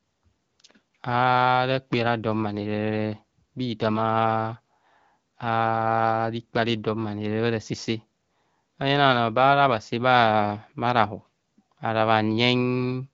ạra dom anire, bhithem a a rikpe ari domani re, bha rạ sạ sạ, oyina bhanoo bha ra bha saa bha raho ara bha nyeng